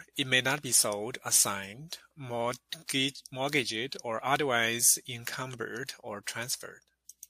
it may not be sold, assigned, mortgaged, or otherwise encumbered or transferred.